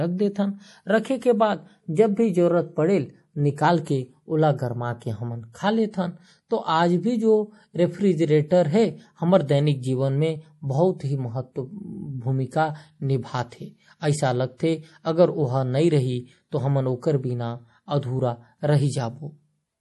सकत ही। रेफ्रिजरेटर के हमर जीवन में बहुत भूमिका है।